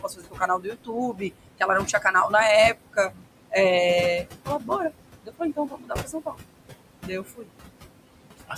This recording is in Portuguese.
posso fazer teu canal do YouTube, que ela não tinha canal na época. Uhum. É... Ela, bora. Eu falei, então vamos mudar para São Paulo. E daí eu fui. Assim,